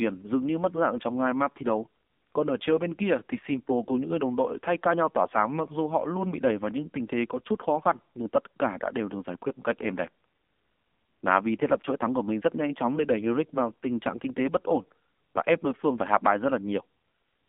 Điền dường như mất dạng trong hai map thi đấu. Còn ở chiều bên kia thì Simple cùng những người đồng đội thay ca nhau tỏa sáng mặc dù họ luôn bị đẩy vào những tình thế có chút khó khăn nhưng tất cả đã đều được giải quyết một cách êm đẹp. Navi thiết lập chuỗi thắng của mình rất nhanh chóng để đẩy HURRIC vào tình trạng kinh tế bất ổn và ép đối phương phải hạ bài rất là nhiều.